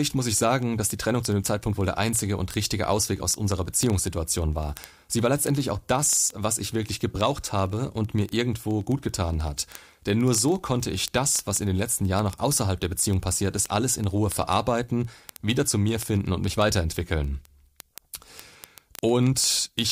Sicht muss ich sagen, dass die Trennung zu dem Zeitpunkt wohl der einzige und richtige Ausweg aus unserer Beziehungssituation war. Sie war letztendlich auch das, was ich wirklich gebraucht habe und mir irgendwo gut getan hat. Denn nur so konnte ich das, was in den letzten Jahren noch außerhalb der Beziehung passiert ist, alles in Ruhe verarbeiten, wieder zu mir finden und mich weiterentwickeln. Und